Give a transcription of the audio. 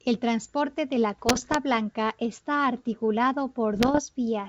El transporte de la Costa Blanca está articulado por dos vías.